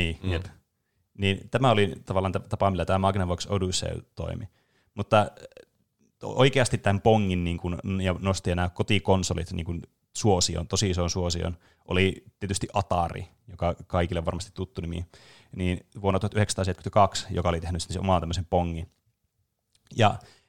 Niin, mm. jep. Niin, tämä oli tavallaan tapa, millä tämä Magnavox Odyssey toimi. Mutta eh, oikeasti tämän Pongin niin kun, mm, ja nosti ja nämä kotikonsolit niin kun suosion, tosi ison suosion, oli tietysti Atari, joka kaikille varmasti tuttu nimi, niin vuonna 1972, joka oli tehnyt sen oman tämmöisen Pongin. Ja